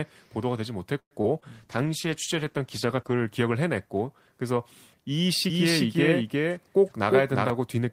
보도가 되지 못했고 당시에 취재를 했던 기자가 그걸 기억을 해냈고 그래서 이 시기에 이게 꼭 나가야 된다고 뒤늦게